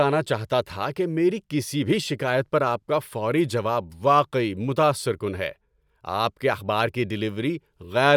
بتانا چاہتا تھا کہ میری کسی بھی شکایت پر آپ کا فوری جواب واقعی متاثر کن ہے۔ آپ کے اخبار کی ڈلیوری غیر